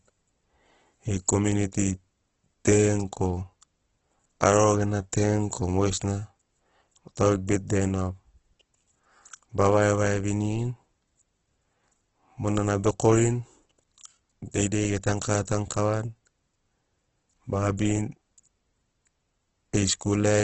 Geri komiuniti tenk or aroro gena tenk o mogesina mot u au gegu betdei ai ba varevare vinirini monana bekorini deidei ge tanu kava tanu kavani baga birini geri skul ai